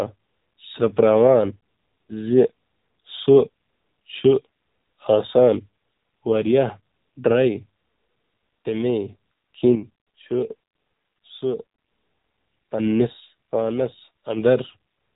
تہٕ مردہ سرن ہنٛد پیچیدٕ نیٹ ورک کہ امتزاج کہ